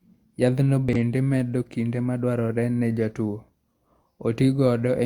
Yadhno bende medo kinde ma dwarore ne jatuwo oti godo e